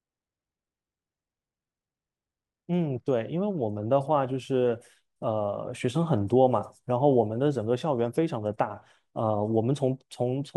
嗯，对，因为我们的话就是，呃，学生很多嘛，然后我们的整个校园非常的大，呃，我们从从从